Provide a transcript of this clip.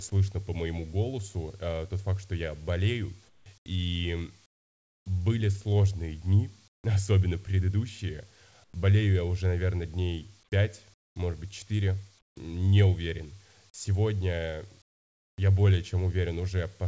слышно по моему голосу э, тот факт, что я болею. И были сложные дни, особенно предыдущие. Болею я уже, наверное, дней 5, может быть, 4. Не уверен. Сегодня я более чем уверен уже пошел